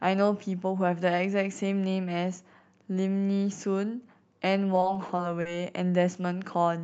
I know people who have the exact same name as Lim Nee Soon Anne Wong Holloway and Desmond Kon